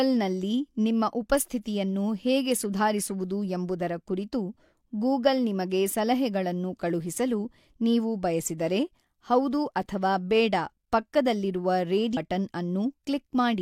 ನಲ್ಲಿ ನಿಮ್ಮ ಉಪಸ್ಥಿತಿಯನ್ನು ಹೇಗೆ ಸುಧಾರಿಸುವುದು ಎಂಬುದರ ಕುರಿತು ಗೂಗಲ್ ನಿಮಗೆ ಸಲಹೆಗಳನ್ನು ಕಳುಹಿಸಲು ನೀವು ಬಯಸಿದರೆ ಹೌದು ಅಥವಾ ಬೇಡ ಪಕ್ಕದಲ್ಲಿರುವ ರೇಡಿಯಲ್ ಬಟನ್ ಅನ್ನು ಕ್ಲಿಕ್ ಮಾಡಿ.